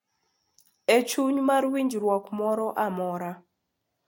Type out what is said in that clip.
E chuny mar winjruok moro amora,